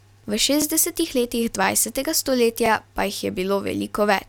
V šestdesetih letih dvajsetega stoletja pa jih je bilo veliko